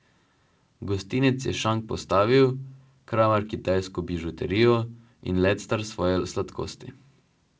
Gostinec je šank postavil, kramar kitajsko bižuterijo in lectar svoje sladkosti.